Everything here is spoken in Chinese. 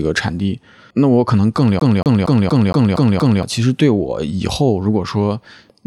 个产地，那我可能更了其实对我以后如果说，